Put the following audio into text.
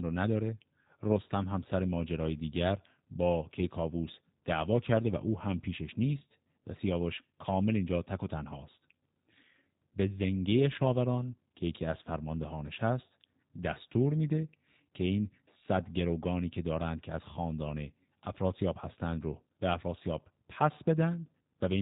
رو نداره رستم همسر ماجرای دیگر با کیکاووس دعوا کرده و او هم پیشش نیست و سیاوش کامل اینجا تک و تنهاست به زنگه شاوران که یکی از فرماندهانش هست دستور میده که این صد گروگانی که دارند که از خاندان افراسیاب هستند رو به افراسیاب پس بدن و به این